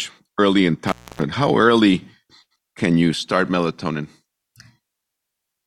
early in toddlerhood. How early can you start melatonin?